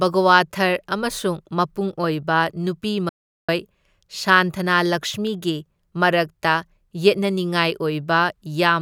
ꯚꯒꯋꯊꯔ ꯑꯃꯁꯨꯡ ꯃꯄꯨꯡ ꯑꯣꯏꯕ ꯅꯨꯄꯤ ꯃꯃꯤꯔꯣꯏ ꯁꯥꯟꯊꯅꯥꯂꯛꯁꯃꯤꯒꯤ ꯃꯔꯛꯇ ꯌꯦꯠꯅꯅꯤꯡꯉꯥꯏ ꯑꯣꯏꯕ ꯌꯥꯝꯅ